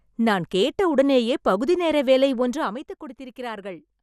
நான் கேட்ட உடனேயே பகுதி நேர வேலை ஒன்று அமைத்துக் கொடுத்திருக்கிறார்கள்.